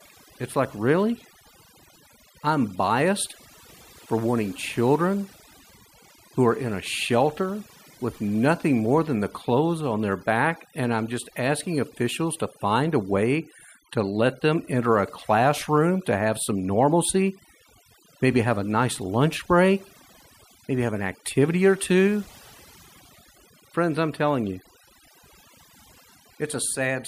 It's like, really? I'm biased for wanting children who are in a shelter with nothing more than the clothes on their back. And I'm just asking officials to find a way to let them enter a classroom to have some normalcy, maybe have a nice lunch break, maybe have an activity or two. Friends, I'm telling you, it's a sad